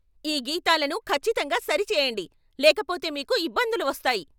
ఈ గీతాలను ఖచ్చితంగా సరిచేయండి, లేకపోతే మీకు ఇబ్బందులు వస్తాయి!